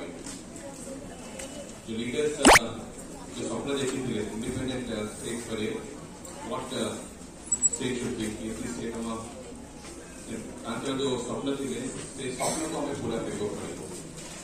कोई जो leaders uh, जो स्वप्न देखी थी इंडिपेंडेंट स्टेट्स uh, पर व्हाट स्टेट शुड बी कि स्टेट हम आंतरिक जो स्वप्न थी स्टेट हमें पूरा